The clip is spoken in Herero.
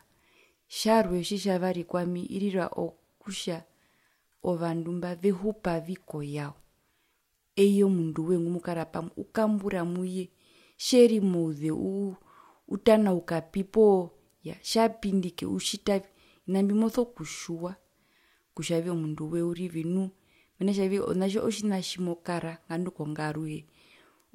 tjarwe otjitjavari kwami irira kutja ovandu mba vehupavi koyao eye omundu woye ngumukara pamwe ukambura muye tjeri mouzeu uu utanaukapi poo tjapindike utjitavi ovina mbi moso kutjiwa kutjavii omunduwe urivi mena kutjavi otjina tjo tjina mumokara ngandu kongaaruhe,